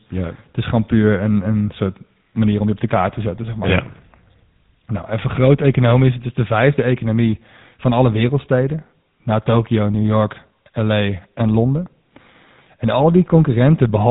Ja. Het is gewoon puur een, een soort manier om je op de kaart te zetten, zeg maar. Ja. Nou, even groot economisch. Het is de vijfde economie van alle wereldsteden. Na nou, Tokio, New York, LA en Londen. En al die concurrenten, behalve